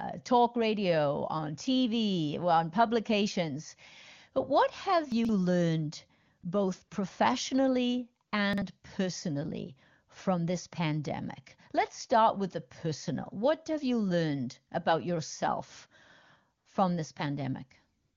uh, talk radio, on TV, on publications. But what have you learned both professionally and personally from this pandemic? Let's start with the personal. What have you learned about yourself from this pandemic?